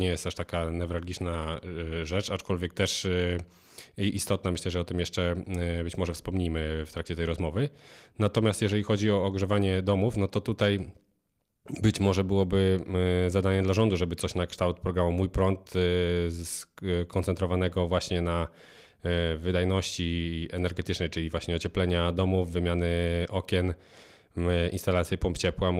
nie jest aż taka newralgiczna rzecz, aczkolwiek też istotna. Myślę, że o tym jeszcze być może wspomnimy w trakcie tej rozmowy. Natomiast jeżeli chodzi o ogrzewanie domów, no to tutaj być może byłoby y, zadanie dla rządu, żeby coś na kształt programu Mój Prąd skoncentrowanego y, y, właśnie na wydajności energetycznej, czyli właśnie ocieplenia domów, wymiany okien, instalacje pomp ciepła.